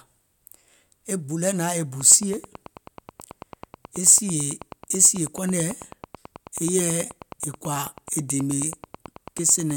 e bù lɛ nȧŋ yaȧ e bù sie, e sìè, e sìè kɔnèɛ, e yèɛ è kɔ̀ȧ e dèèmè ke sènɛ̀ɛ